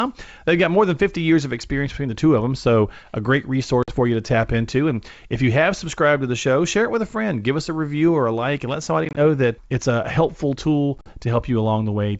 They've got more than 50 years of experience between the two of them, so a great resource for you to tap into. And if you have subscribed to the show, share it with a friend, give us a review or a like, and let somebody know that it's a helpful tool to help you along the way